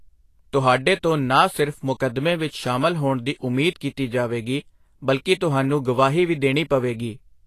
ਤੁਹਾਡੇ ਤੋਂ ਨਾ ਸਿਰਫ ਮੁਕੱਦਮੇ ਵਿੱਚ ਸ਼ਾਮਲ ਹੋਣ ਦੀ ਉਮੀਦ ਕੀਤੀ ਜਾਵੇਗੀ, ਬਲਕਿ ਤੁਹਾਨੂੰ ਗਵਾਹੀ ਵੀ ਦੇਣੀ ਪਵੇਗੀ।